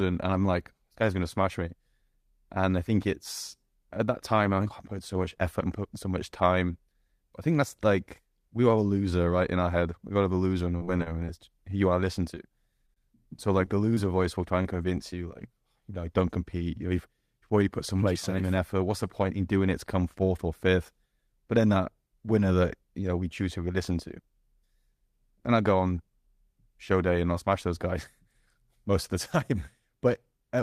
and I'm like, this guy's going to smash me. And I think it's at that time, I, I put so much effort and put so much time. I think that's like we are a loser, right? In our head, we got to have a loser and a winner, and it's who you are listened to. So like the loser voice will try and convince you, like you know, don't compete. You you've, already put so much time and effort. What's the point in doing it to come fourth or fifth? But then that winner that you know we choose who we listen to, and I go on show day and I'll smash those guys most of the time. But at